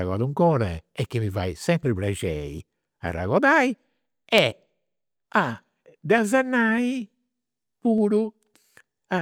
m'arregodu 'ncora e chi mi fait sempri prexeri arregodai e a ddas nai puru a